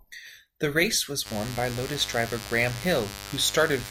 The race was won by Lotus driver Graham Hill, who started from